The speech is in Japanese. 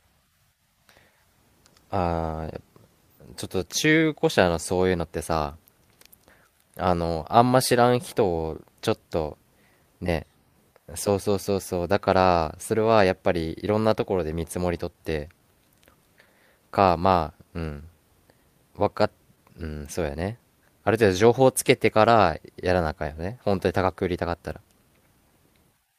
あー、ちょっと中古車のそういうのってさ、あの、あんま知らん人をちょっとね、そうそうそうそう。だから、それはやっぱりいろんなところで見積もり取ってか、まあ、うん、わかっ、うん、そうやね。ある程度情報つけてからやらなあかんよね。本当に高く売りたかったら。